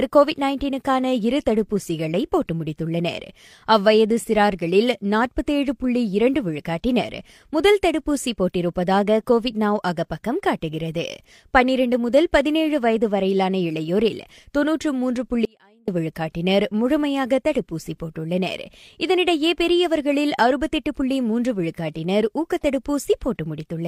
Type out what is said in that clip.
Covid நைன்டீனுக்கான இரு தடுப்பூசிகளை போட்டு முடித்துள்ளனர் அவ்வயது சிறார்களில் நாற்பத்தேழு புள்ளி இரண்டு விழுக்காட்டினர் முதல் தடுப்பூசி போட்டிருப்பதாக கோவிட் நாவ் அகப்பக்கம் காட்டுகிறது பன்னிரண்டு முதல் பதினேழு வயது வரையிலான இளையோரில் தொன்னூற்று மூன்று புள்ளி ஐந்து விழுக்காட்டினர் முழுமையாக தடுப்பூசி போட்டுள்ளனர் இதனிடையே பெரியவர்களில் அறுபத்தெட்டு புள்ளி மூன்று விழுக்காட்டினர் ஊக்கத்தடுப்பூசி போட்டு